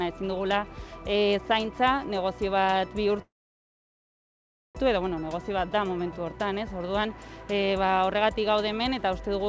ezin dugula e, zaintza negozio bat bihurtu edo bueno, negozio bat da momentu hortan, ez? Orduan e, ba, horregatik gaude hemen eta uste dugu